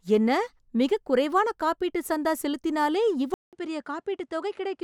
என்ன? மிக குறைவான காப்பீட்டு சந்தா செலுத்தினாலே இவ்வளவு பெரிய காப்பீட்டு தொகை கிடைக்குமா?